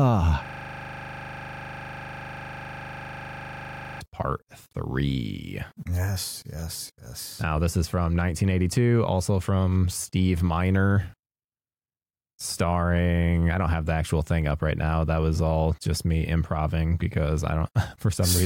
uh part three. Yes, yes, yes. Now, this is from 1982, also from Steve Miner, starring. I don't have the actual thing up right now. That was all just me improving because I don't, for some